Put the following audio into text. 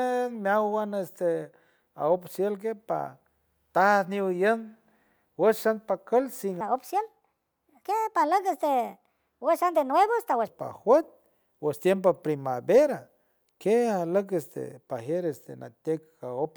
iend meawan este aop shiel kej pajta niw iend washen pakult sina op shield ajke pajkult este wush an de nuevo asta wush pajuet pes tiempo primavera ke ajlock este pajier este natieck jaop